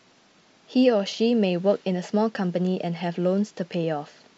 he or she may work in a small company and have loans to pay off